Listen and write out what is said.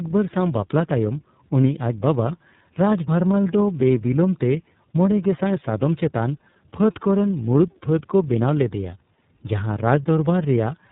ᱟᱠᱵᱚᱨ ᱥᱟᱣ ᱵᱟᱯᱞᱟ ᱛᱟᱭᱚᱢ ᱩᱱᱤ ᱟᱡ ᱵᱟᱵᱟ ᱨᱟᱡᱽ ᱵᱷᱟᱨᱢᱟᱞ ᱫᱚ ᱵᱮ ᱵᱤᱞᱚᱢ ᱛᱮ ᱢᱚᱲᱮᱜᱮᱥᱟᱭ ᱥᱟᱫᱚᱢᱪᱮᱛᱟᱱ ᱯᱷᱟᱹᱫᱽ ᱠᱚ ᱨᱮᱱ ᱢᱩᱲᱩᱫ ᱯᱷᱟᱹᱫᱽ ᱠᱚ ᱵᱮᱱᱟᱣ ᱞᱮᱫᱮᱭᱟ, ᱡᱟᱦᱟᱸ ᱨᱟᱡᱽᱫᱚᱨᱵᱟᱨ ᱨᱮᱭᱟᱜ